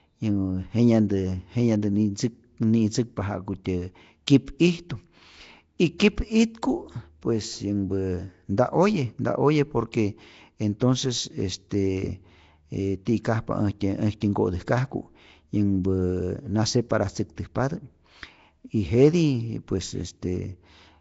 yänhä jenyantä jenyantä ni'tzäk ni'tzäkpa ja'kutyä kip'ijtu, y kip'itku pues yänhpa nta oye, nta oye por que entonces este ti'kajpa äjtyä äjtyä nko'täjkajku', yänhpa na separatzäktäjpatä y jetij pues este